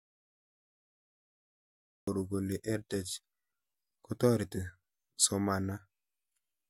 Kitok paru kole edTech kotareti somana